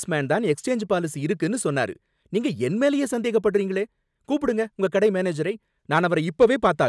salesman தான் exchange policy இருக்குன்னு சொன்னாரு, நீங்க என் மேலயே சந்தேகப்படுறீங்களே, கூப்பிடுங்க உங்க கடை மேனேஜரை, நான் அவரை இப்பவே